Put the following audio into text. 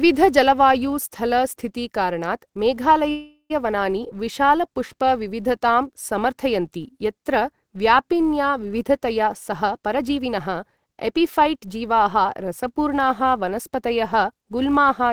विविधजलवायु स्थल स्थिति कारणात् मेघालय वनानि विशाल पुष्प विविधतां समर्थयन्ति, यत्र व्यापिन्या विविधतया सह परजीविनः, एपिफ़ैट् जीवाः, रसपूर्णाः वनस्पतयः, गुल्माः